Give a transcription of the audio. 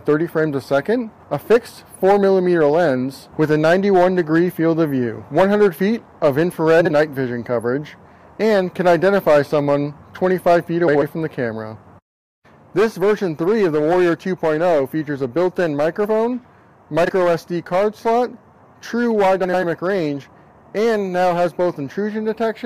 30 frames a second, a fixed 4mm lens with a 91 degree field of view, 100 feet of infrared night vision coverage, and can identify someone 25 feet away from the camera. This version 3 of the Warrior 2.0 features a built-in microphone, micro SD card slot, true wide dynamic range, and now has both intrusion detection